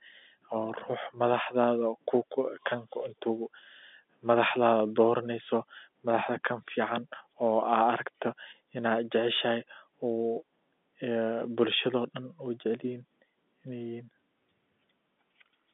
oo ruuxa madaxtha kan kubeeh madaxdatha doraneysoh waxakafican Ina I jacshahay ee bulsha ee jaceelyahin .